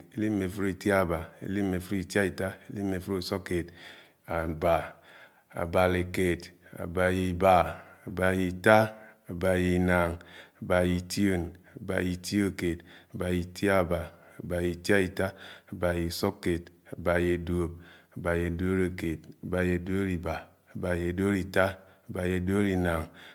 elip-me-efuditiaba, elip-me-efudítiata, elip-me-efudúsukkéed, abaa, abaa-ne-ìnang, abaa-ne-iba, abaa-ne-ita, abaa-ne-ìnáng, abaa-ne-ition, abaa-ne-ìtìabá, abaa-ne-ìtiayia, abaa-ne-usùdkéed, abaa-ne-dúop, abaa-ne-duoloheed, abaa-ne-duoloíba, abaa-ne-duolita, abaa-ne-duolo-inang,